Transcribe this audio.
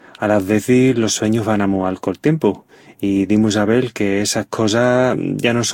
alas vezis los sueñus van a mual col tiempu i dimus a vel que essas cosas ya no